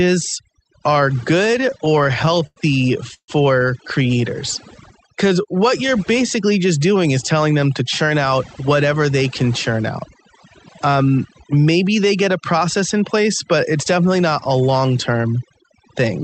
are good or healthy for creators. Because what you're basically just doing is telling them to churn out whatever they can churn out. Um, maybe they get a process in place, but it's definitely not a long term thing.